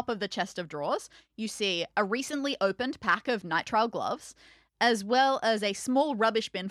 of the chest of drawers, you see a recently opened pack of nitrile gloves, as well as a small rubbish bin